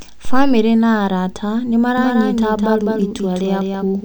Bamĩrĩ na arata nĩmaranyita mbaru itua rĩaku